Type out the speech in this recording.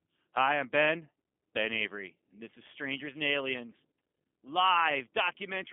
Hi, I'm Ben, Ben Avery. And this is Strangers and Aliens live documentary